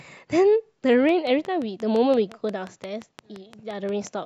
then the rain every time we the moment we go downstairs eh ya the rain stop